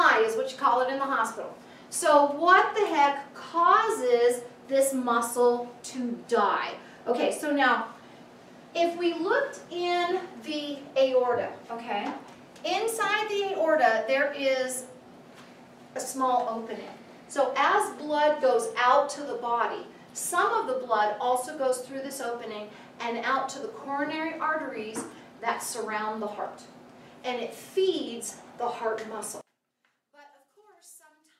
is what you call it in the hospital. So what the heck causes this muscle to die? Okay, so now if we looked in the aorta, okay, inside the aorta there is a small opening. So as blood goes out to the body, some of the blood also goes through this opening and out to the coronary arteries that surround the heart. And it feeds the heart muscle. But of course,